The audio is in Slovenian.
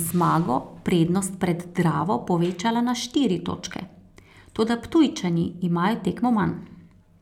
zmago prednost pred Dravo povečala na štiri točke, toda Ptujčani imajo tekmo manj.